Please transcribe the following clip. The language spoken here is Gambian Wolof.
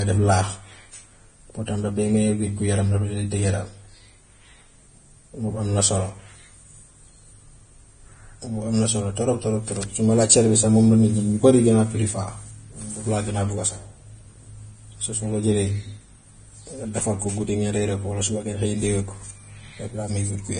def laax boobu tam daf dee maye wér-gu-yaram daf la di dëgëral boobu am na solo. Boobu am na solo trop trop trop su ma la cere bi sax moom la nit ñi ñu bari gën a prefer, moom rek laa gën a bugga sax. Su su ma ko jëlee defar ko guddi nii reeree ko walla suba ngeen xëy ndewó ko daf laa may wér-gu-yaram,